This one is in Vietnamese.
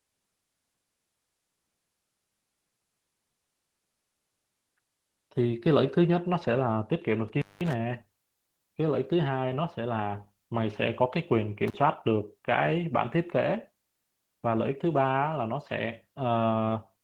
thì cái lợi ích thứ nhất nó sẽ là tiết kiệm được nè cái lợi ích thứ hai nó sẽ là mày sẽ có cái quyền kiểm soát được cái bản thiết kế và lợi ích thứ ba á, là nó sẽ ờ,